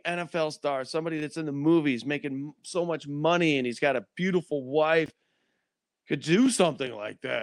NFL star, somebody that's in the movies making so much money and he's got a beautiful wife, could do something like that?